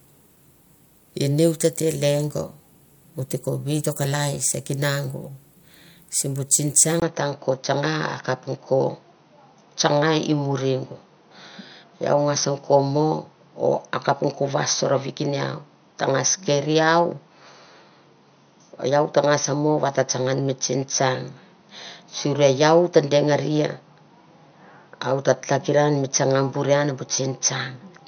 Ine oit tete lengo, o te ko vit kalai se kinaung simbu tsingtsang tang ko tsanga akap nga ko tsanga i muring iau ngas ko mo o akap kong vais sorvikine iau, ta ngas keri iau, iau ta ngas mo va ta tsanga ian mi tsingtsang, suri iau ta dengaria a u ta hakiran mi tsanga bur an bu tsingtsang.